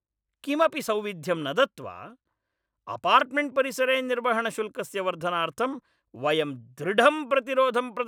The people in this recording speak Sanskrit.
किमपि सौविध्यं न दत्त्वा, अपार्टमेण्ट्परिसरे निर्वहणशुल्कस्य वर्धनार्थं वयं दृढं प्रतिरोधं